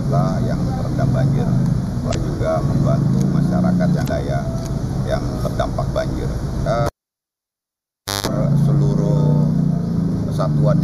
yang terendam banjir. Selain juga membantu masyarakat yang wilayah yang terdampak banjir. Uh, seluruh satuan